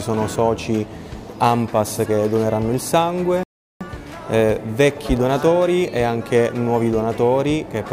sono soci AMPAS che doneranno il sangue, eh, vecchi donatori e anche nuovi donatori che per